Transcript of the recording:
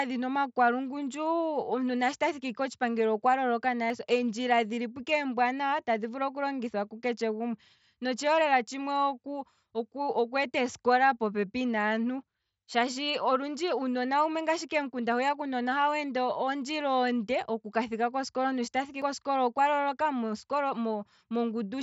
dhina omakwalungundju ndele omuntu shi tathiki kotshipangelo okwa loloka nale, eendjila dhi lipo ike eembwanawa tadhi vulu oku longithwa ku keshe gumwe, notshi holelwa thsimwe oku- oku- okweeta eesikola popepi naantu, shaashi olundji uunona wumwe ngashi kem'kunda hwiya ohawu ende eendjila eende oku kathika kosikola, omuntu shi taka thika kosikola okwa loloka, mo- mo- mongundu